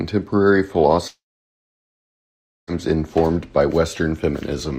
Contemporary philosophy sometimes informed by Western feminism.